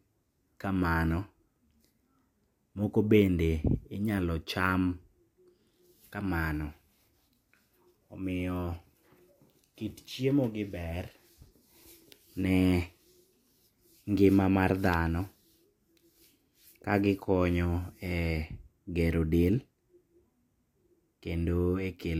kamano. Moko bende inyalo cham kamano. Omiyo kit chiemogi ber ne ngima mar dhano kagikonyo e gero del, kendo e kelo